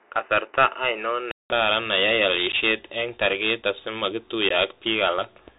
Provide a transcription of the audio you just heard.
Kasarta ainon negararan ayai alisiet eng' target asimogituye ak biik alak